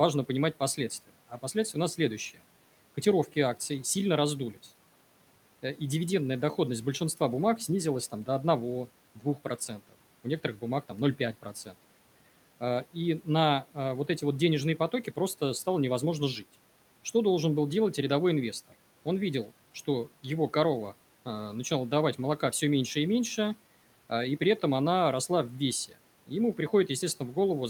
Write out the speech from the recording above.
Важно понимать последствия. А последствия у нас следующие – котировки акций сильно раздулись. Э, и дивидендная доходность большинства бумаг снизилась там, до 1-2%. У некоторых бумаг там 0,5%. Э, и на э, вот эти вот денежные потоки просто стало невозможно жить. Что должен был делать рядовой инвестор? Он видел, что его корова начала давать молока все меньше и меньше, и при этом она росла в весе. Ему приходит, естественно, в голову